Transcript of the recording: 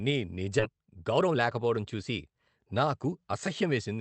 నీ నిజాయితీ గౌరవం లేకపోవడం చూసి నాకు అసహ్యం వేసింది.